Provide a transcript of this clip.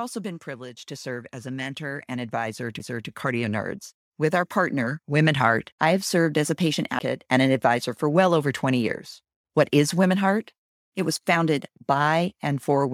also been privileged to serve as a mentor and advisor to cardio nerds. With our partner, Women Heart, I have served as a patient advocate and an advisor for well over 20 years. What is Women Heart? It was founded by and for